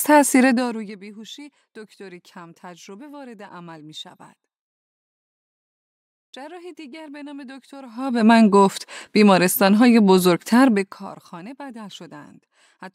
تاثیر داروی بیهوشی دکتری کم تجربه وارد عمل می شود. جراح دیگر به نام دکترها به من گفت های بزرگتر به کارخانه بدل شدند. حتی